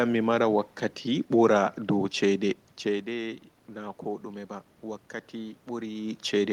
mi mara wakkati ɓura ɗou ceɗe ceɗe na ko ɗume ɓa wakkati ɓuri ceɗe